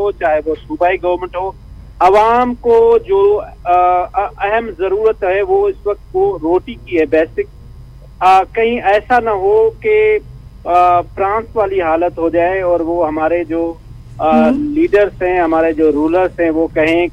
हो चाहे वो सूबाई गवर्नमेंट हो आवाम को जो अहम जरूरत है वो इस वक्त वो रोटी की है बेसिक आ, कहीं ऐसा ना हो कि फ्रांस वाली हालत हो जाए और वो हमारे जो आ, हम्म। लीडर्स हैं हमारे जो रूलर्स हैं वो कहें